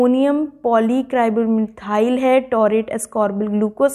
ammonium पॉलीक्राइबोमिथाइल है टोरेट ascorbyl glucoside